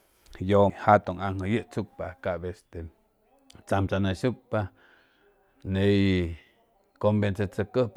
yʉmʉ jatʉŋ aŋjʉ yechsucpa aj cap este tzamtzamnayhucpa ney cʉmvencechʉcʉjpa